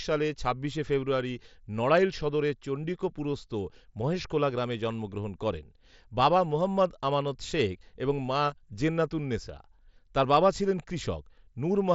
সালে ছাব্বিশে ফেব্রুয়ারি নড়াইল সদরের চন্ডীকপুরস্থ মহেশখোলা গ্রামে জন্মগ্রহণ করেন ৷ বাবা মোহাম্মদ আমানত শেখ এবং মা জেন্নাতুন্নেসা ৷ তার বাবা ছিলেন কৃষক ৷নূর